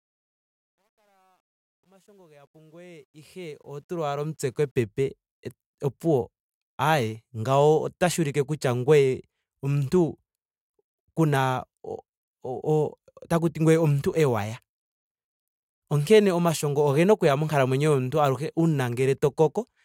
owa kala omashongo geya pungoye ihe oho tula ashike omutse kepepe. opuwo. aaye ngawo otashi ulike kutya ngweye omuntu kuna o- o. otaku ti ngweye omuntu ewaya. Onkene omashongo ogena okuya monkalamwenyo yomuntu aluhe uuna ngele to koko